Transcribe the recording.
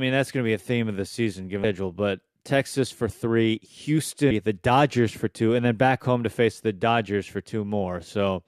mean, that's going to be a theme of the season given schedule, but Texas for three, Houston the Dodgers for two, and then back home to face the Dodgers for two more. So